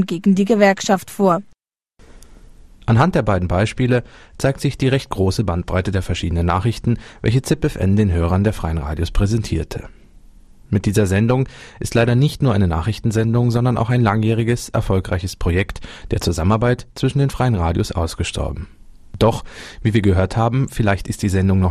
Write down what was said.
gegen die Gewerkschaft vor. Anhand der beiden Beispiele zeigt sich die recht große Bandbreite der verschiedenen Nachrichten, welche ZipFN den Hörern der Freien Radios präsentierte. Mit dieser Sendung ist leider nicht nur eine Nachrichtensendung, sondern auch ein langjähriges, erfolgreiches Projekt der Zusammenarbeit zwischen den freien Radios ausgestorben. Doch, wie wir gehört haben, vielleicht ist die Sendung noch